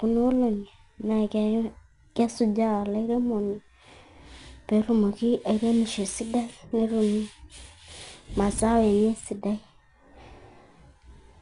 ekunoolong'i, na kesujaa olairemoni, petumoki airemisho esidai, netum mazao enye sidai.